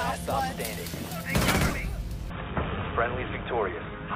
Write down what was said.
last stop standing. Friendly's victorious.